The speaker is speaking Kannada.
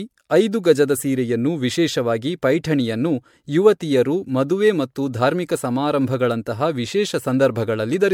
ಐದು ಗಜದ ಸೀರೆಯನ್ನು, ವಿಶೇಷವಾಗಿ ಪೈಠಣಿಯನ್ನು, ಯುವತಿಯರು ಮದುವೆ ಮತ್ತು ಧಾರ್ಮಿಕ ಸಮಾರಂಭಗಳಂತಹ ವಿಶೇಷ ಸಂದರ್ಭಗಳಲ್ಲಿ